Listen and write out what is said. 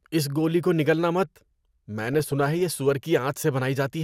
اس گولی کو نگلنا مت۔ میں نے سنا ہے یہ سور کی آنت سے بنائی جاتی